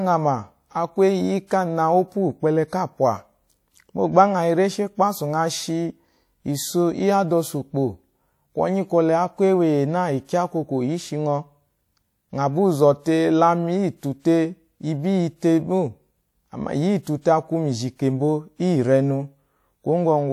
ma, akwe eyi ka na opu uwu ukpo le ka pwa gba ngɔ reshi ekpasu ngɔshi iso iyi adausu ukpo kunyi kwɔlke aku eweye na inkya kwokwo ishi ngɔ ngɔ bi zɔte la mi yitu te li bi yi temo, iyi tute aku mu iji kembo yi renu. kuwo kungu